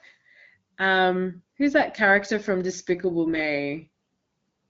um, who's that character from Despicable Me?